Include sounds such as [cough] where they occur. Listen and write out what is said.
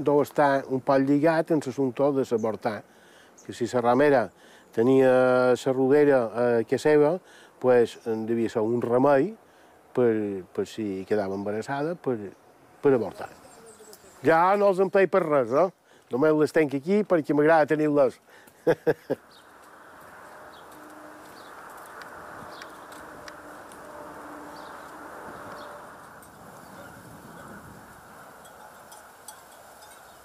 deu estar un pal lligat en l'assumpte de l'avortar, que si la ramera tenia la rodera eh, que seva, pues, devia ser un remei per, per si quedava embarassada, per, per avortar. Ja no els emplec per res, no? Eh? Només les tenc aquí perquè m'agrada tenir-les. [laughs]